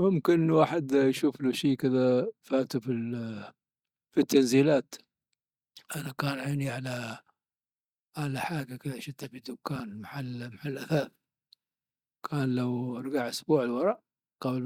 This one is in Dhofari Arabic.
يمكن واحد يشوف له يشوف شي كذا فاته في التنزيلات. كان عيني على حاجة كذا شفتها في دكان، محل اثاث كان لو رجع اسبوع للوراء قبل